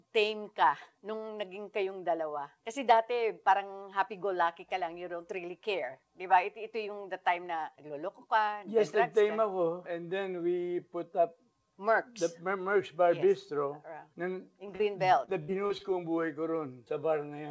nag-tame ka nung naging kayong dalawa. Kasi dati parang happy go lucky ka lang, you don't really care, 'di ba? Ito ito yung the time na loloko ka. Yes, nag-tame ako. And then we put up Merck's. The Merck's Bar yes. Bistro. Right. Na, In Greenbelt. Na binuhos ko ang buhay ko ron sa bar na yun.